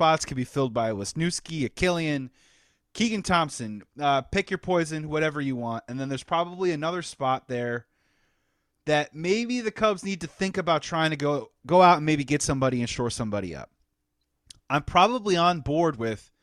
spots could be filled by Wesneski, a Keegan Thompson. Uh, pick your poison, whatever you want. And then there's probably another spot there – that maybe the Cubs need to think about trying to go go out and maybe get somebody and shore somebody up. I'm probably on board with